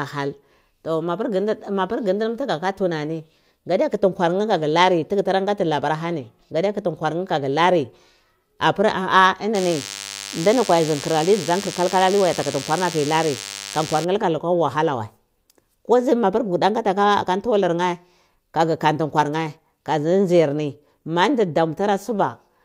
hal to mapir mapir ngeh ndi nam tmga ka tunani kadiya kiti kwal n heh aga nari tugu kuda ngati labur ahani nga diya kiti nkwar nheh agalari apri ah ah ndinni kwai nzi kur alaizu to nkir kalka aliwai dzu kutali kwarna tai lari ka kawini lika luha wahalawa ko pir ma pir gu kuda zngati aka tuwulor ngeh kaga nkati nkwar nheh ka dzi nzir ni mandu dam tara